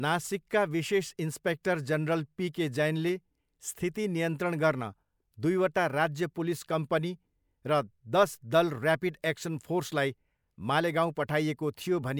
नासिकका विशेष inspector general P K जैनले, स्थिति नियन्त्रण गर्न दुईवटा राज्य पुलिस कम्पनी र दस दल ऱ्यापिड एक्सन फोर्सलाई मालेगाउँ पठाइएको थियो भनी